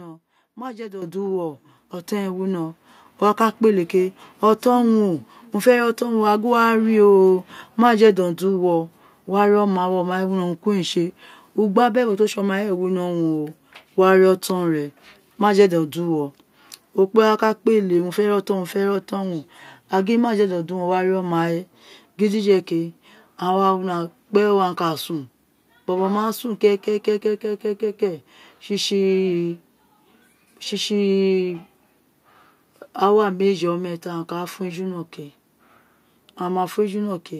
ma je di ẹdọn da uwọ ọtọn mi o mo fẹ ọtọn mi aghan gin wa ríì o, ma je di ẹdọn da uwo wo wari ọma wé ọma wé winọ urun ki urun éè séè ugba biri ewo ti o sé ọma éè wino wun wari ọtọn re ma jẹ di ẹdọn da uwọ o kpé wa ka kpéle ofe ri ọtọn o fẹ ri ọtọn ro aghan gin ma jẹ di ẹdọn da uwọ wo wa ri ọma wé gidije kéè a wa winọ kpe aka sun a ma sun kẹ kẹ kẹ ṣiṣi hour méji were méèta a ka fun eju no kéè ahan ma fun eju kéè